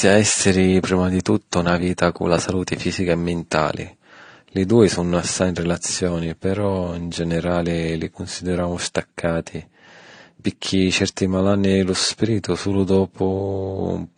a èssiri, prima di tuttu, na vita cu la saluti fìsica e mintali. Li dui sunnu assai 'n relazioni, però, 'n generali, li cunsidiramu staccati, picchì certi malanni di lu spìritu sulu dopu un